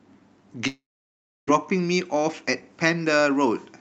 dropping me off at Pender Road